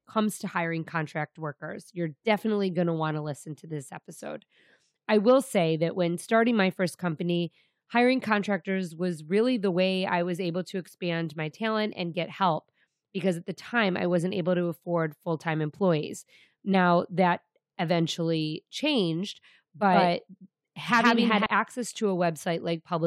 comes to hiring contract workers. You're definitely going to want to listen to this episode. I will say that when starting my first company, hiring contractors was really the way I was able to expand my talent and get help because at the time I wasn't able to afford full time employees. Now that eventually changed, but having had access to a website like